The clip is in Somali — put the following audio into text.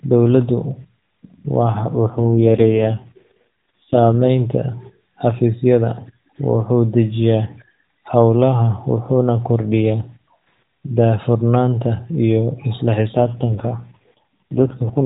dawladdu wuxuu yareeyaa saxmadda xafiisyada, wuxuu dedejiyaa howlaha, wuxuuna kordhiyaa daahfurnaanta iyo isla xisaabtanka. Dadka ku